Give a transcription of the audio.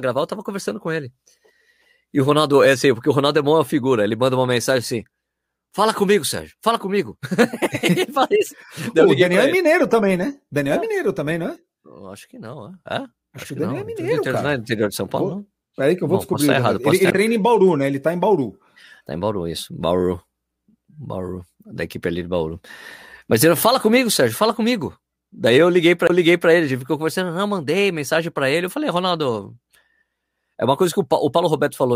gravar, eu tava conversando com ele. E o Ronaldo, é assim, porque o Ronaldo é uma figura, ele manda uma mensagem assim: fala comigo, Sérgio, fala comigo. ele fala isso. O Daniel é mineiro também, né? Daniel é mineiro também, não é? Eu acho que não, é. Acho, que o Daniel é mineiro, interior, cara. Não é interior de São Paulo? Peraí é que eu vou Bom, descobrir. Errado, ele, ele treina em Bauru, né? Ele tá em Bauru. Tá em Bauru, isso. Bauru. Bauru. Da equipe ali de Bauru. Mas ele fala comigo, Sérgio, fala comigo. Daí eu liguei para ele, a gente ficou conversando, não, mandei mensagem para ele. Eu falei, Ronaldo, é uma coisa que o, pa o Paulo Roberto falou